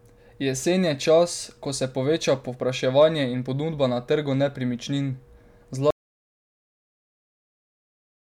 Jesen je čas, ko se poveča povpraševanje in ponudba na trgu nepremičnin, zlasti